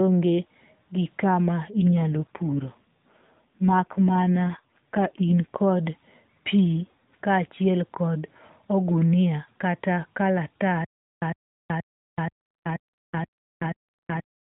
ionge gi kama inyalo puro. Mak mana ka in kod pi kaachiel kod ogunia kata kalatas